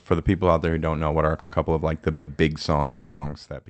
for the people out there who don't know what are a couple of like the big songs that